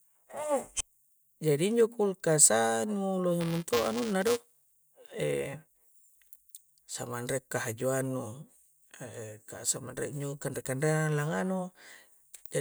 jadi injo' kulkasa nu' lohe' mento' anunna do, e' samang re' kahajuannu, kah e' kah samang re' injo' kanre-kanreangan la' anu jadi,